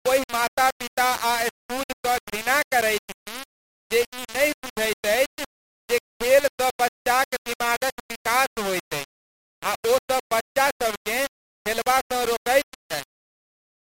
ओहि माता पिता आ इस्कूलसँ घृणा करैत छी जे ई नहि बुझैत अछि जे खेलसँ बच्चाक दिमागक विकास होइत अछि आ ओसब बच्चासबकेँ खेलबासँ रोकैत छथि।